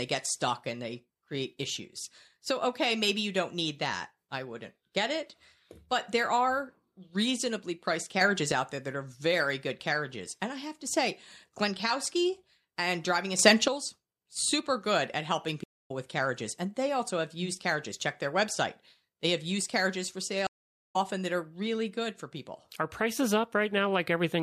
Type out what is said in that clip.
they get stuck and they create issues. So, okay, maybe you don't need that. I wouldn't get it. But there are reasonably priced carriages out there that are very good carriages. And I have to say, Glenkowski and Driving Essentials, super good at helping with carriages. And they also have used carriages. Check their website. They have used carriages for sale often that are really good for people. Are prices up right now like everything